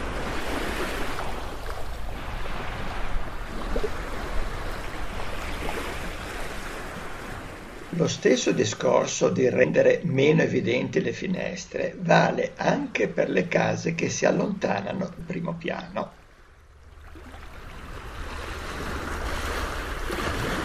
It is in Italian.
stesso discorso di rendere meno evidenti le finestre vale anche per le case che si allontanano primo piano.